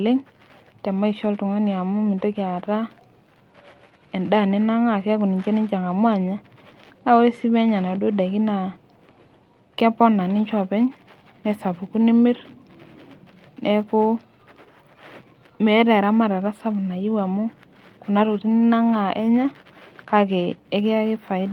oleng, te maisha oltungani amu mintoki aata edaa ninang'aa keeku ninche ninche aang'amu aanya. naa ore sii pee enya inaduoo daikin naa keponaa ninche olopeny. nesapuku nimir. neeku meeta eramatata sapuk amu, Kuna tokitin ninang'aa enya. kale ekiyaki faida